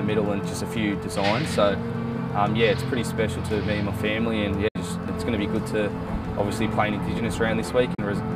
the middle and just a few designs. So um, yeah, it's pretty special to me and my family, and yeah, just it's going to be good to obviously play an Indigenous round this week and re